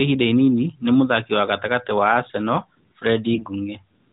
ihinda inini ni mũthaki wa gatagatĩ wa Aseno Frendi Njung'e.